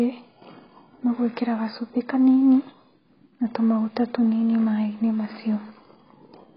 nĩũgwĩkĩra gacumbĩ kanini na tũmaguta tũnini maĩ-inĩ macio.